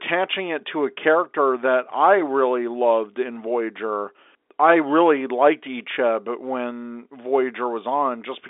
attaching it to a character that I really loved in Voyager, I really liked Icheb when Voyager was on just